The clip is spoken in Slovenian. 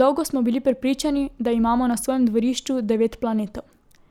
Dolgo smo bili prepričani, da imamo na svojem dvorišču devet planetov.